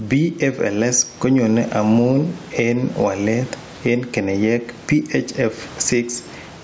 BFLS konyoone amun en walet en keneyeek PHF6